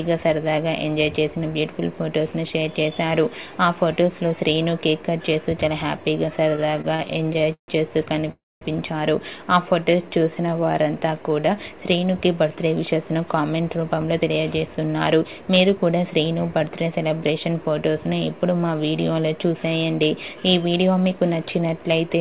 సరదాగా ఎంజాయ్ చేసిన beautiful ఫొటోస్ను share చేశారు ఆ ఫొటోస్లో శ్రీను కేక్ కట్ చేస్తూ చాలా హ్యాపీగా సరదాగా ఎంజాయ్ చేస్తూ కనిపించారు ఆ ఫొటోస్ చూసిన వారంతా కూడా శ్రీనుకి బర్త్డే విషెస్ను కామెంట్ రూపంలో తెలియజేస్తున్నారు మీరు కూడా శ్రీను బర్త్డే సెలబ్రేషన్ ఫొటోస్ను ఇప్పుడు మా వీడియోలో చూసేయండి ఈ వీడియో మీకు నచ్చినట్లయితే